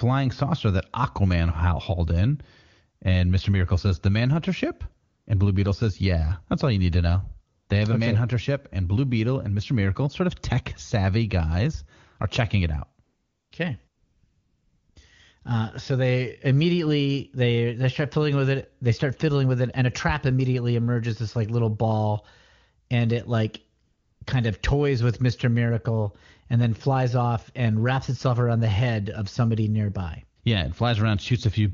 flying saucer that Aquaman hauled in. And Mr. Miracle says, the Manhunter ship? And Blue Beetle says, yeah, that's all you need to know. They have a okay. Manhunter ship, and Blue Beetle and Mr. Miracle, sort of tech savvy guys, are checking it out. Okay. Uh, so they immediately they they start fiddling with it. They start fiddling with it, and a trap immediately emerges. This like little ball, and it like kind of toys with Mister Miracle, and then flies off and wraps itself around the head of somebody nearby. Yeah, it flies around, shoots a few